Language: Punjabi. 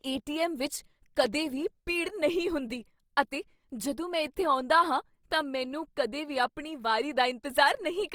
ਏ.ਟੀ.ਐੱਮ. ਵਿੱਚ ਕਦੇ ਵੀ ਭੀੜ ਨਹੀਂ ਹੁੰਦੀ ਅਤੇ ਜਦੋਂ ਮੈਂ ਇੱਥੇ ਆਉਂਦਾ ਹਾਂ ਤਾਂ ਮੈਨੂੰ ਕਦੇ ਵੀ ਆਪਣੀ ਵਾਰੀ ਦਾ ਇੰਤਜ਼ਾਰ ਨਹੀਂ